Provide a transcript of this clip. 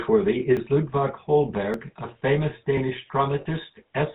noteworthy is Ludvig Holberg - a famous Danish dramatist,